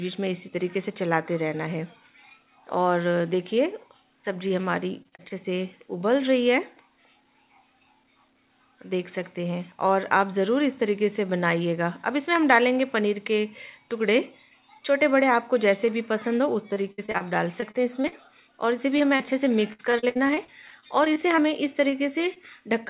बीच में इसी तरीके से चलाते रहना है और देखिए सब्जी हमारी अच्छे से उबल रही है देख सकते हैं और आप ज़रूर इस तरीके से बनाइएगा अब इसमें हम डालेंगे पनीर के टुकड़े छोटे बड़े आपको जैसे भी पसंद हो उस तरीके से आप डाल सकते हैं इसमें और इसे भी हमें अच्छे से मिक्स कर लेना है और इसे हमें इस तरीके से ढक्कन